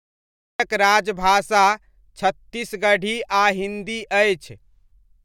राजभाषा छत्तीसगढ़ी आ हिन्दी अछि।